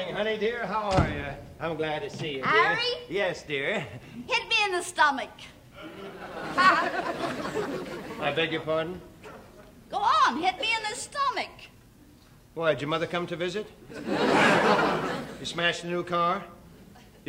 honey dear. How are you? I'm glad to see you. Harry? Dear. Yes, dear. Hit me in the stomach. I beg your pardon? Go on, hit me in the stomach. Why, did your mother come to visit? you smashed a new car?